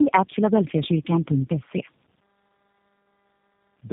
hejfiladelfiakyrkan.se.